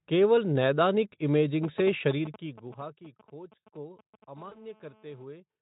केवल नैदानिक इमेजिंग से शरीर की गुहा की खोज को अमान्य करते हुए